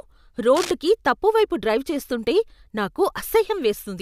రోడ్డుకి తప్పువైపు డ్రైవ్ చేస్తుంటే నాకు అసహ్యం వేస్తుంది.